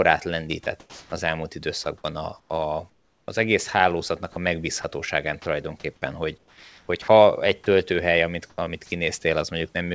lendített az elmúlt időszakban a, a, az egész hálózatnak a megbízhatóságán tulajdonképpen, hogy, hogyha egy töltőhely, amit, amit kinéztél, az mondjuk nem